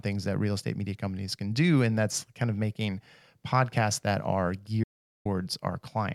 things that real estate media companies can do and that's kind of making podcasts that are geared towards our clients